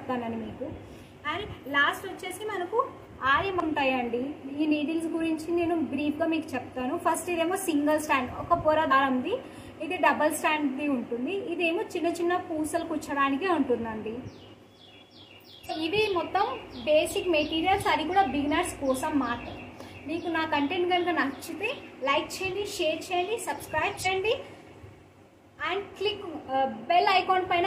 చెప్తానండి మీకు and last వచ్చేసి మనకు ఆరి ఉంటాయండి ఈ నీడిల్స్ గురించి నేను బ్రీఫ్గా మీకు చెప్తాను ఫస్ట్ ఇదేమో సింగిల్ స్టాండ్ ఒక పొర దారంది ఇది డబల్ స్టాండ్ది ఉంటుంది ఇదేమో చిన్న చిన్న పూసలు కూర్చోడానికి ఉంటుందండి ఇవి మొత్తం బేసిక్ మెటీరియల్స్ అది కూడా బిగినర్స్ కోసం మాత్రమే మీకు నా కంటెంట్ కనుక నచ్చితే లైక్ చేయండి షేర్ చేయండి సబ్స్క్రైబ్ చేయండి అండ్ క్లిక్ బెల్ ఐకాన్ పైన